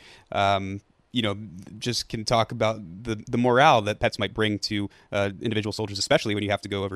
um, you know just can talk about the the morale that pets might bring to uh, individual soldiers, especially when you have to go